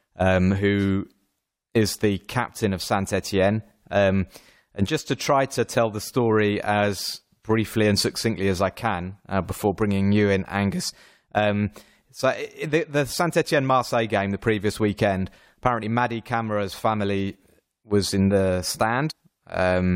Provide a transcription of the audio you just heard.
um, who is the captain of Saint Etienne. Um, and just to try to tell the story as briefly and succinctly as I can uh, before bringing you in, Angus. Um, so the, the Saint Etienne Marseille game the previous weekend, apparently Mahdi Camara's family was in the stand, um,